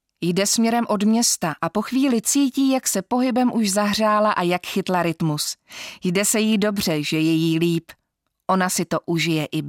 Jde směrem od města a po chvíli cítí, jak se pohybem už zahřála a jak chytla rytmus. Jde se jí dobře, že je jí líp. Ona si to užije i